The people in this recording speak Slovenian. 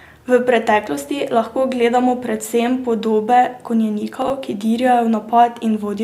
V preteklosti lahko gledamo predvsem podobe konjenikov, ki dirjajo v napad in vodijo